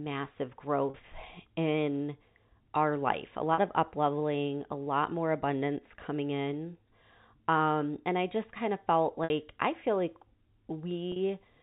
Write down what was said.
massive growth in our life, a lot of up leveling, a lot more abundance coming in. Um, and I just kind of felt like I feel like we